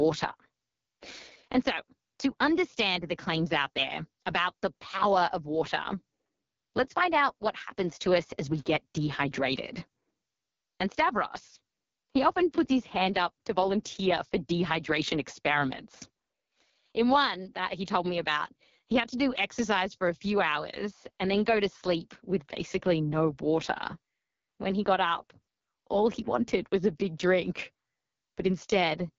water. And so to understand the claims out there about the power of water, let's find out what happens to us as we get dehydrated. And Stavros, he often puts his hand up to volunteer for dehydration experiments. In one that he told me about, he had to do exercise for a few hours and then go to sleep with basically no water. When he got up, all he wanted was a big drink. But instead,